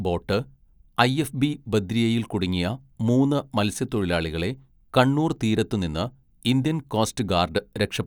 Boat I F B ബദ്രിയയിൽ കുടുങ്ങിയ മൂന്ന് മത്സ്യത്തൊഴിലാളികളെ കണ്ണൂർ തീരത്തു നിന്ന് ഇന്ത്യൻ കോസ്റ്റ് ഗാർഡ് രക്ഷപ്പെടുത്തി.